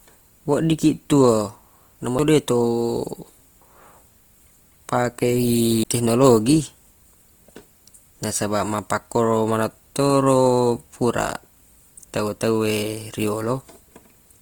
wedding kiq tuwo namo to deq to pake i teknologi nasabaq mappakkoro maneng to ro pura tawwe-tawwe riyolo